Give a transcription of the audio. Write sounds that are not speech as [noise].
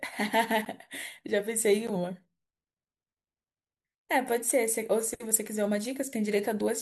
[laughs] Já pensei em uma. É, pode ser. se- Ou se você quiser uma dica, você tem direito a duas